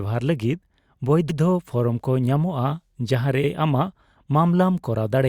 ᱵᱮᱣᱦᱟᱨ ᱞᱟᱹᱜᱤᱫ ᱵᱳᱭᱫᱷᱚ ᱯᱷᱚᱨᱢᱠᱚ ᱧᱟᱢᱚᱜᱼᱟ ᱡᱟᱦᱟᱸᱨᱮ ᱟᱢᱟᱜ ᱢᱟᱵᱽᱞᱟᱢ ᱠᱚᱨᱟᱣ